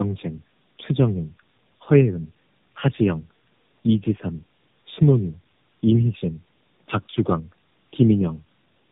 김경진, 최정윤, 허예은, 하지영, 이지선, 신혼유, 임희진, 박주광, 김인영,